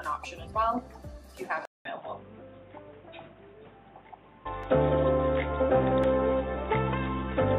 an option as well, if you have that available